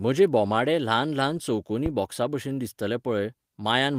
म्हजे बोमाडे ल्हान ल्हान चौकोनी बॉक्साबशेन दिसतले पळय, मायान